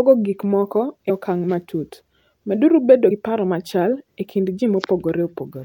Pogo Gik Moko Okang ' Matut: Meduru bedo gi paro machal e kind ji mopogore opogore.